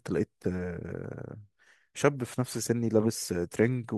لقيت آه، شاب في نفس سني لابس آه، ترنج